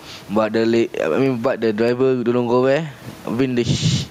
but the la~ uh I mean but the driver don't know go where I mean the sh~